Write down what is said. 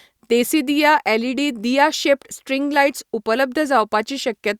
देसीदिया LED दिया shaped string lights उपलब्ध जावपाची शक्यताय